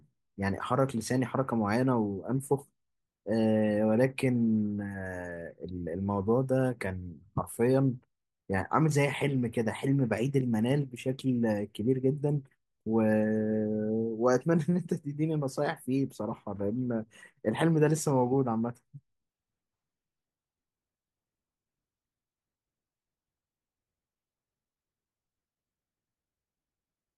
يعني احرك لساني حركه معينه وانفخ آه، ولكن آه، الموضوع ده كان حرفيا يعني عامل زي حلم كده حلم بعيد المنال بشكل كبير جدا و... واتمنى ان انت تديني نصايح فيه بصراحه لان الحلم ده لسه موجود عامه